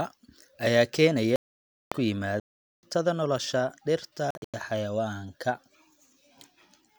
ayaa keenaya ku yimaada meertada nolosha dhirta iyo xayawaanka.